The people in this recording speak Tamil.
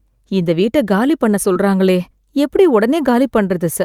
இந்த வீட்ட காலி பண்ண சொல்ராங்களே எப்படி உடனே காலி பண்றது